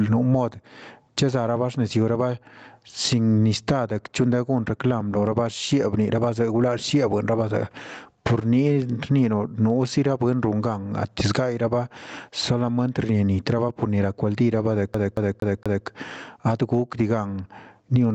chezara baxneziyu sin nista etchengra ronreklam norabashierb nerabazeshieb rerabaze porni niro nosirabuenron angatisraygaba solamente riernitrabapuenira kwaldiradekə adgokdigan